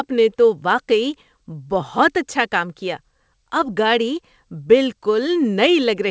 نے تو واقعی بہت اچھا کام کیا۔ اب گاڑی بالکل نئی لگ